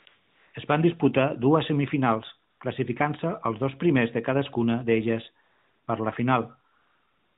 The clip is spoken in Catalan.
Es van disputar dues semifinals, classificant-se els dos primers de cadascuna d'elles per la final.